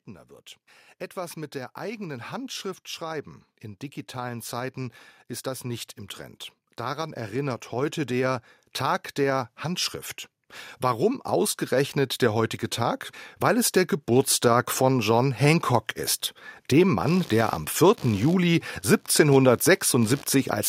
seltener wird. Etwas mit der eigenen Handschrift schreiben in digitalen Zeiten ist das nicht im Trend. Daran erinnert heute der Tag der Handschrift. Warum ausgerechnet der heutige Tag? Weil es der Geburtstag von John Hancock ist, dem Mann, der am 4. Juli 1776 als